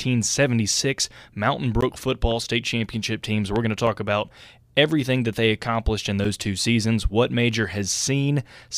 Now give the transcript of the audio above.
1976 Mountain Brook Football State Championship teams. We're going to talk about everything that they accomplished in those two seasons, what Major has seen